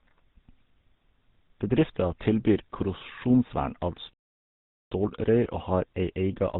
Bedrifta tilbyr korrosjonsvern av stålrøyr, og har ei eiga